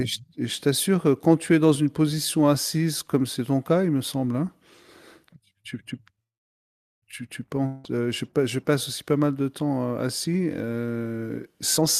Et je et je t'assure que quand tu es dans une position assise, comme c'est ton cas, il me semble, hein, tu tu tu tu penses, heu, je pa je passe aussi pas mal de temps, heu, assis, heu, sans